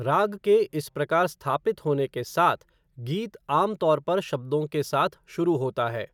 राग के इस प्रकार स्थापित होने के साथ, गीत आमतौर पर शब्दों के साथ शुरू होता है।